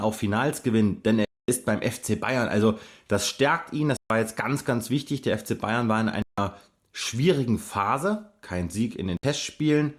auch Finals gewinnen, denn er ist beim FC Bayern. Also das stärkt ihn, das war jetzt ganz, ganz wichtig. Der FC Bayern war in einer schwierigen Phase. Kein Sieg in den Testspielen,